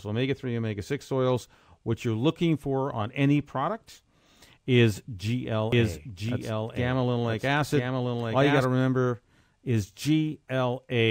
omega three, omega six oils. What you're looking for on any product is GLA. That's gamma linolenic acid. All you got to remember is GLA.